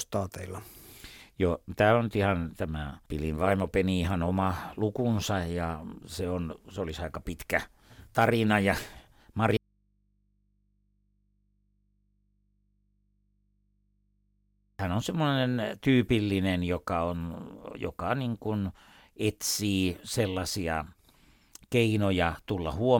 sytostaateilla jo, tämä on ihan tämä Pilin Peni ihan oma lukunsa ja se, on, se olisi aika pitkä tarina ja Marina, hän on semmoinen tyypillinen, joka, on, joka niin kuin etsii sellaisia keinoja tulla